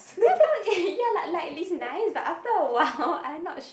ya no ya like like it's nice but after awhile I not